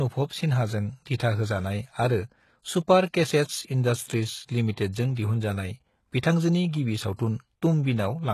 अनुभव सिन्हाजों दिथाहोजानाय आरो सुपर कैसेटस इंडस्ट्रीज लिमिटेडजों दिहुनजानाय बिथांजोनि गिबि सावथुन तुम बिनाव